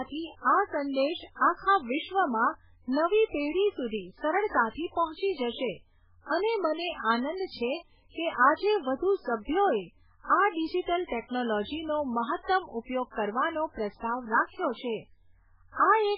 આ સંદેશ આખા વિસ્વમાં નવી પેઢી સુધી સરળતાથી પહોંચી જશે અને મને આનંદ છે કે આજે વધુ સભ્યોએ આ ડિજિટલ ટેક્નોલોજીનો મહત્તમ ઉપયોગ કરવાનો પ્રસ્તાવ રાખ્યો છે, આ એક